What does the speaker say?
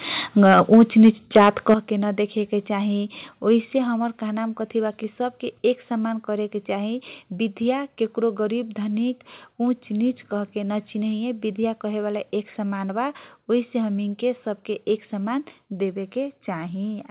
औसे हमर कहनाम कथी बा की सबके एक समान देखेके चाहि । विद्या केकरो गरीब धनीक, उच्च, नीच कहेके नचिनैये काहे बा एक समान बा वही से हमीनके सकके एक समान देखेके